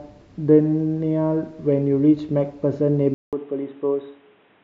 Nathanial when you reach Macpherson Neighbourhood Police Post